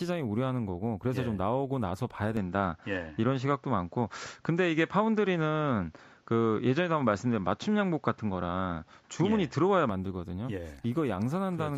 시장이 우려하는 거고 그래서 예. 좀 나오고 나서 봐야 된다. 예. 이런 시각도 많고 근데 이게 파운드리는 그 예전에도 한번 말씀드린 맞춤 양복 같은 거랑 주문이 예. 들어와야 만들거든요. 예. 이거 양산한다는 그렇지.